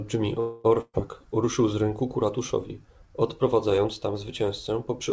"Olbrzymi orszak ruszył z rynku ku ratuszowi, odprowadzając tam zwycięzcę po